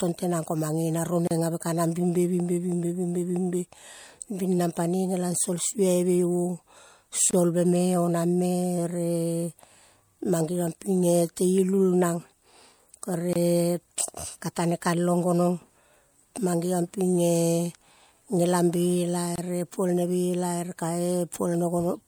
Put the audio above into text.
tenang ko mange na roneng ave ka-nang bing be, bing be, bing be, bing be. Bing nang panoi gelang so-ong suere ong. Suelve me onang me ere mangeong ping en. Te ilul nang, kere kata ne kalong gonong, mangeong ping eh. Gelang bela ere puolne bela ere kae puolne